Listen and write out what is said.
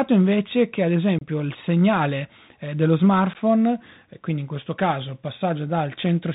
invece che ad esempio il segnale eh, dello smartphone, eh, quindi in questo caso il passaggio dal centro